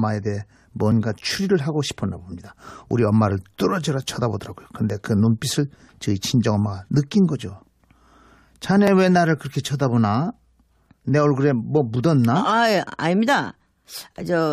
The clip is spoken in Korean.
엄마에 대해 뭔가 추리를 하고 싶었나 봅니다 우리 엄마를 뚫어져라 쳐다보더라고요 근데 그 눈빛을 저희 친정엄마가 느낀 거죠 자네 왜 나를 그렇게 쳐다보나 내 얼굴에 뭐 묻었나 아 예, 아닙니다 아, 저